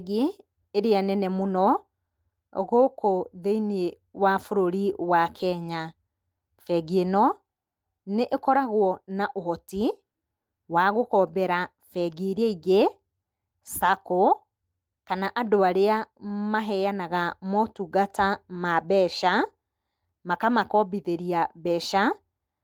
bengi ĩrĩa nene mũno gũkũ thĩinĩ wa bururi wa Kenya. Bengi ĩno, nĩ ĩkoragũo na ũhoti wa gũkombera bengi iria ingĩ, SACCO kana andu arĩa maheanaga motungata ma nbeca makamakombithĩria mbeca